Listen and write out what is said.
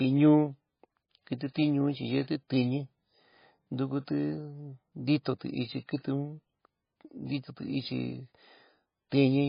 tiñuú, kɨtɨ tiñuú un chi yeéti tɨñi ntukuti ntitoti ichi kɨtɨ un ntitotɨ ichi tɨñɨ